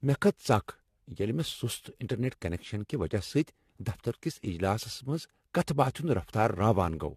مےٚ کٔھژ ژکھ ییٚلہ مے سُست انٹرنیٹ کنیکشن کہ وجہہ سۭتۍ دفتر کس اجلاسس منٛز کتھہِ باتھہِ ہٖند رفتار راوان گوٚو ۔